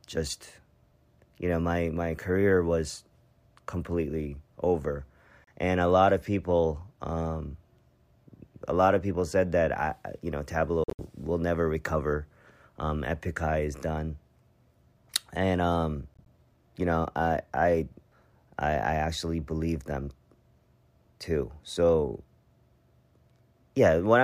just you know, my my career was completely over, and a lot of people, um, a lot of people said that I, you know, Tablo will never recover. Um, High is done, and um, you know, I I I, actually believed them too. So, yeah, what